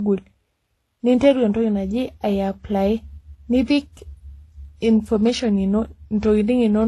google ning'oru entoki najii aii apply nipik information ino, intokitin inono